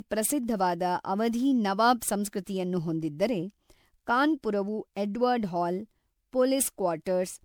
ಪ್ರಸಿದ್ಧವಾದ ಅವಧೀ ನವಾಬ್ ಸಂಸ್ಕೃತಿಯನ್ನು ಹೊಂದಿದ್ದರೆ, ಕಾನ್ಪುರವು ಎಡ್ವರ್ಡ್ ಹಾಲ್, ಪೊಲೀಸ್ ಕ್ವಾರ್ಟರ್ಸ್,